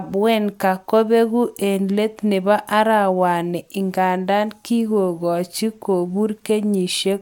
Wenger kobeku eng let nebo arawani igandan kokigochi kobur kenyishek